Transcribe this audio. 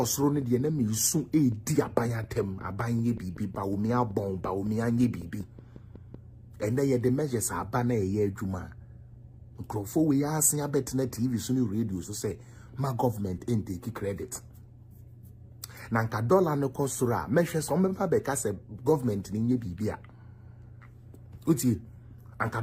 osro ne die na misu e eh, di by atem aban ye bibi ba omi abon ba omi ye bibi. ɛnɛ yɛde measures aba na ɛyɛ adwuma nkurɔfoɔ wei ase abɛtena tv so ne radio so sɛ ma government ntaki credit na nka dɔla no kɔ soro a mɛhwɛ sɛ ɔmɛmfa bɛka sɛ government no nyɛ biribi a wotie anka